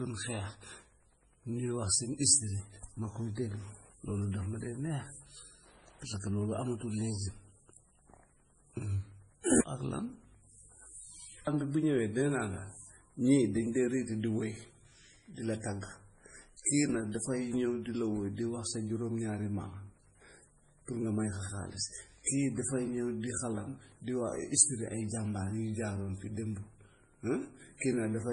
doon xeex, ñu ñuy wax seen history ma koy déglu loolu daf ma dee neex, parce que loolu amatut léegi. Ak lan am na bu ñëwee day naan la ñii dañ dee riiti di woy, di la tagg, kii nag dafay ñëw di la woo di wax sa juróom-ñaari maam pour nga may ko xaalis. Kii dafay ñëw di xalam, di wax ay history ay jàmbaar yooyu jaaroon fi démb, kii nag dafay